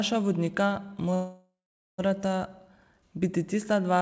Naša vodnika morata biti tista dva,